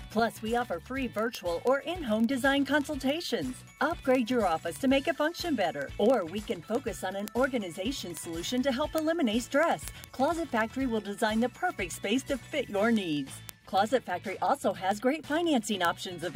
Plus, we offer free virtual or in home design consultations. Upgrade your office to make it function better, or we can focus on an organization solution to help eliminate stress. Closet Factory will design the perfect space to fit your needs. Closet Factory also has great financing options